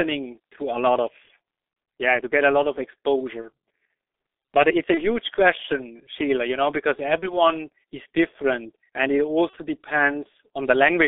listening to a lot of, yeah, to get a lot of exposure. But it's a huge question, Sheila, you know, because everyone is different. And it also depends on the language